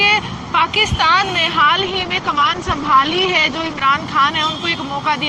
कि पाकिस्तान में हाल ही में कमान संभाली है जो इमरान खान है उनको एक मौका